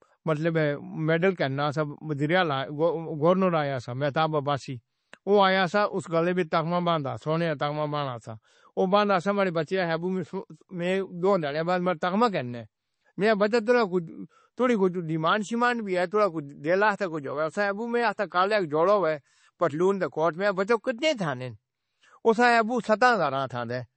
مطلب میڈل ٹھنڈا سب دریاوا گھوڑوں آیا سا مہیتا پاپا سے وو آیا سا اسکا تختاپور باندھ سونیا تختاپور باندھ سا وو باندھ۔ بچے نے دو دن بعد تختاپور کے بجٹ کی مانگ بھی آیا۔ کل ایک جوڑو ہے پتلون اور کوٹ میں بچوں کی ٹھانڈے۔